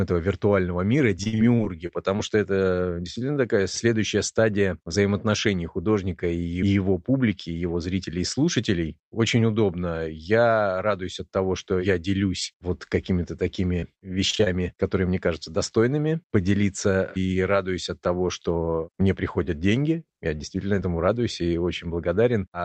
этого виртуального мира, демиурги, потому что это действительно такая следующая стадия взаимоотношений художника и его публики, и его зрителей и слушателей. Очень удобно. Я радуюсь от того, что я делюсь вот какими-то такими вещами, которые мне кажутся достойными, поделиться, и радуюсь от того, что мне приходят деньги, я действительно этому радуюсь и очень благодарен.